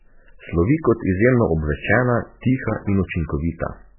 Slovi kot izjemno obveščena, tiha in učinkovita.